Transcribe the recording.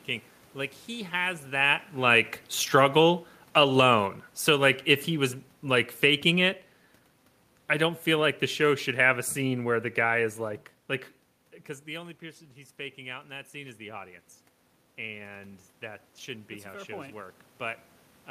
king like he has that like struggle alone. So like if he was like faking it, I don't feel like the show should have a scene where the guy is like like because the only person he's faking out in that scene is the audience, and that shouldn't be That's how shows point. work. But